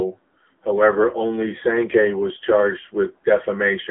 however only Sankei was charged with defamation.